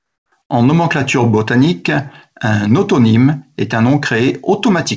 En nomenclature botanique, un autonyme est un nom créé automatiquement.